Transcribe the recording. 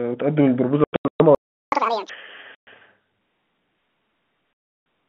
وتقدم البروبوزال بتاعه للجامعه وتوافق عليه يعني